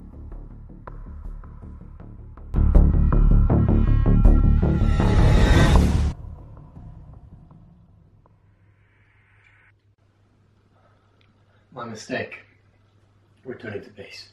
My mistake. Returning to base.